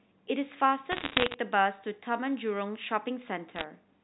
it is faster to take the bus to Taman Jurong Shopping Centre